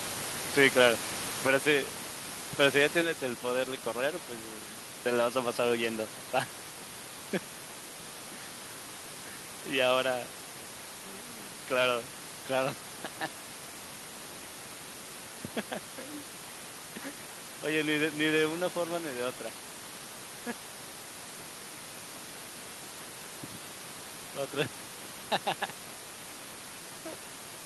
Sí, claro. Pero sí. Pero si ya tienes el poder de correr, pues te la vas a pasar huyendo. Y ahora, claro, claro. Oye, ni de, ni de una forma ni de otra. Otra.